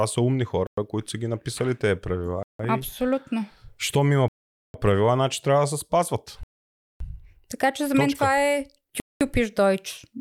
са умни хора, които са ги написали тези правила. И... Абсолютно. Щом има правила, значи трябва да се спазват. Така че за мен Точка. това е тюпиш дойч.